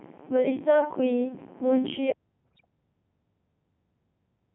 Melissa Kwee Munshi